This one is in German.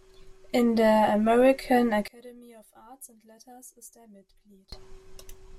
In der American Academy of Arts and Letters ist er Mitglied.